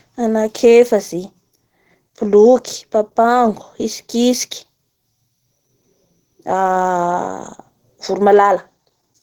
Anaky efatsy boloky, papango, tsitsikitsiky voromalala.